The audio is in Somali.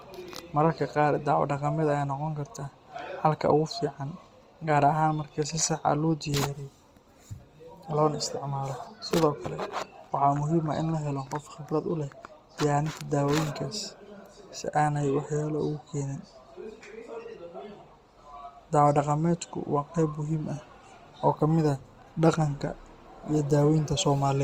sithokale waxaa muhiim u ah in la helo qof qibraad u leh dawoyinkas, dawo daqameedka waa dawo kamiid ah daqanka somaliyeed.